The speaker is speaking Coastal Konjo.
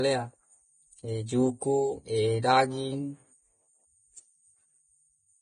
kalea, juku, e daging,